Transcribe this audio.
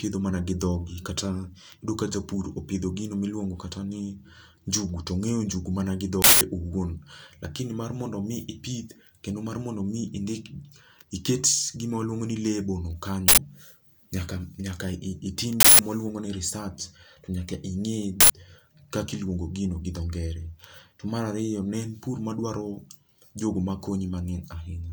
pidho ana gi dhogi kata iyudo ka japur opidho gino mi iluongo kata ni njugu to ongeyo njuguno mana gi dhoge owuon lakini mar mondo mi ipith kendo mar mondo mi indik uket gi ma walungo ni lebo kanyo nyaka itim gino ma waluongo ni resarch nyaka inge kaka iluo ngo gino gi dho ngere. To mar ariyo mar pur ma dwaro jo go ma konyi e pur.